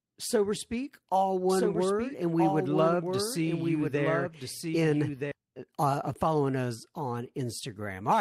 Sober Speak, all one word, and we would love to see you there in uh, uh following us on Instagram. All